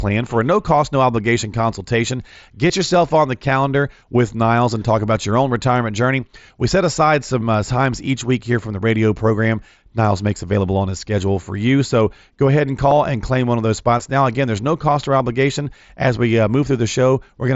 PLAN for a no cost, no obligation consultation. Get yourself on the calendar with Niles and talk about your own retirement journey. We set aside some uh, times each week here from the radio program Niles makes available on his schedule for you. So go ahead and call and claim one of those spots. Now, again, there's no cost or obligation. As we uh, move through the show, we're going